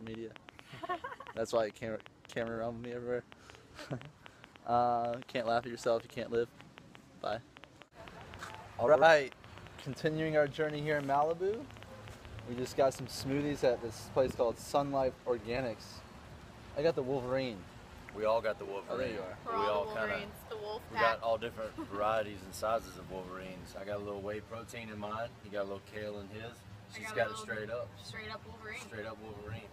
media. That's why I camera camera around with me everywhere. uh, can't laugh at yourself. You can't live. Bye. All right, continuing our journey here in Malibu. We just got some smoothies at this place called Sun Life Organics. I got the Wolverine. We all got the Wolverine. Oh, there you are. we all, kind of. We got all different varieties and sizes of Wolverines. I got a little whey protein in mine. He got a little kale in his. She's got, got it straight up. Straight up Wolverine. Straight up Wolverine.